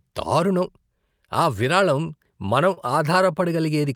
దారుణం! ఆ విరాళం మనం ఆధారపడగలిగేది